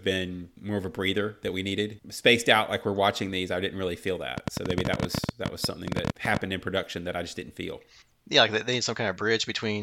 been more of a breather that we needed. Spaced out like we're watching these, I didn't really feel that. So maybe that was that was something that happened in production that I just didn't feel yeah, like they need some kind of bridge between